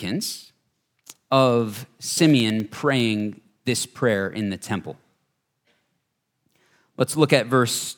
of Simeon praying this prayer in the temple? Let's look at verse